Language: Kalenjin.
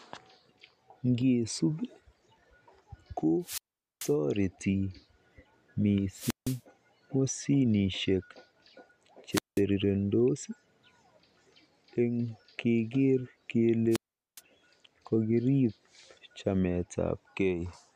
Ngisup kotoreti missing moshinishek chetirirendos eng keker kele kokirip chametagei